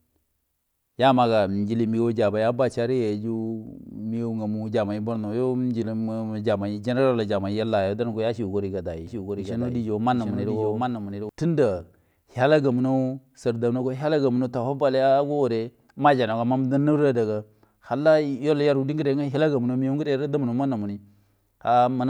yama njili mego jamai abba kyari yei yu mego ngamu jamai bornoj jilinmu general mu yello gan sogari gede mini yo tinda halagamu sardauna go hala ganmo tafabalewa wo adan majanoga naji aden ma ajiya ga ro halla ajinge die gedenga halanamu go meyo gede gudo dammo halagamu ah